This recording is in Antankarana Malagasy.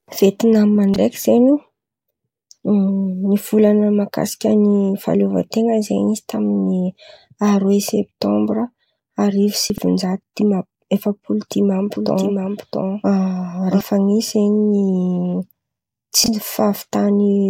Vietnama ndreky zen̈y Ny volan̈a mahakasika ny fahaleovan-tena zen̈y izy taminy aroy septambra daty dimapolo efapolo dimy amby taô tsy ny fahavitany